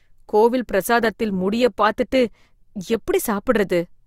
கோவில் பிரசாதத்தில் முடியப் பாத்துட்டு எப்படி சாப்பிடுறது?